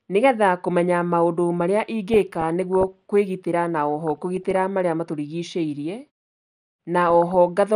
nĩgetha kũmenya maũndũ marĩa ingĩka nĩguo kwĩgitĩra na o ho kũgitĩra marĩa matũrigicĩirie, na o ho